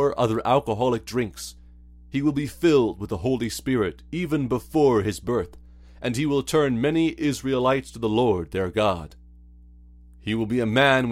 other alcoholic drinks. He will be filled with the Holy Spirit even before his birth and he will turn many Israelites to the Lord their God. He will be a man